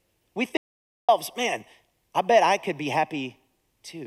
we think ourselves, man, I bet I could be happy too.